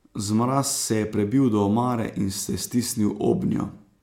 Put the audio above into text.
Zmraz se je prebil do omare in se stisnil obnjo.